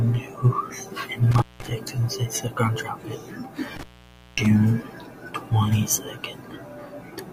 news in predictions is they're gonna drop it June 22nd,